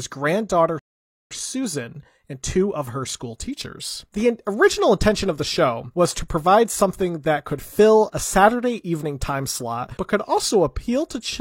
granddaughter Susan and two of her school teachers. The in- original intention of the show was to provide something that could fill a Saturday evening time slot, but could also appeal to